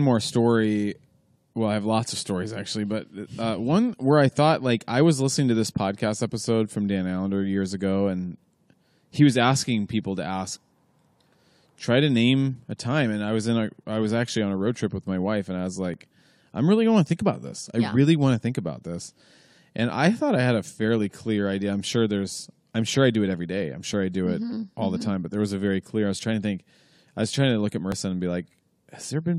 more story. Well, I have lots of stories actually, but uh, one where I thought like I was listening to this podcast episode from Dan Allender years ago, and he was asking people to ask, try to name a time, and I was in a, I was actually on a road trip with my wife, and I was like, I'm really going to think about this. I yeah. really want to think about this, and I thought I had a fairly clear idea. I'm sure there's, I'm sure I do it every day. I'm sure I do it mm-hmm, all mm-hmm. the time, but there was a very clear. I was trying to think. I was trying to look at Marissa and be like, has there been